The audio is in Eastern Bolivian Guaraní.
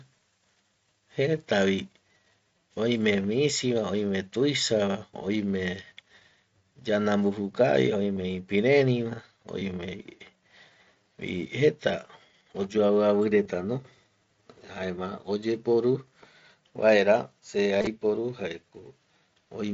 jetavi, oime misiva, oime tuisava, oime yanambuju kaviva, oime Ïpireriva, oimevi jeta oyoaviavi retano, jaema oyeporu vaera, se aiporu jaeko